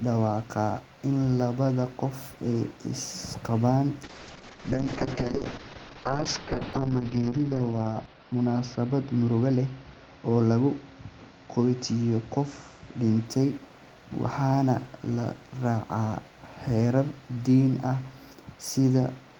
dhawaaqaa in labada qof ay isqabaan. Dhanka kale, aaska ama geerida waa munaasabad murugo leh oo lagu sagootiyo qof dhintay, waxaana la raacaa xeerar diini ah sida